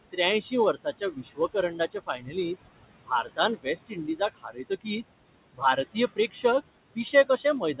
त्रेयांयशी वर्साच्या विश्वकरंडाच्या फायनलींत भारतान वेस्ट इंडिजाक हारयतकीच भारतीय प्रेक्षक पिशे कशे मैदानाचेर